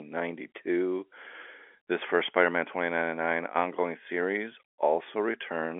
1992. This first Spider Man 2099 ongoing series also returns